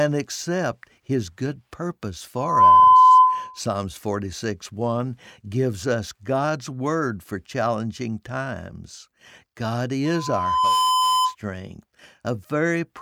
and accept His good purpose for us. Psalms 46 1 gives us God's word for challenging times. God is our hope and strength, a very